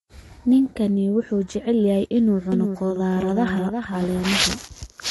Ninkani wuxuu jecel yahay inuu cuno khudradaha caleemaha.